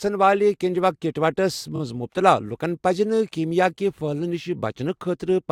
گَژھن والہِ کنٛجنٛکٹِوایٹسس منٛز مُبتَلا لُکن پَزِ نہٕ کیٖمیا كہِ پٔھہلنہٕ نِش بچنہٕ خٲطرٕ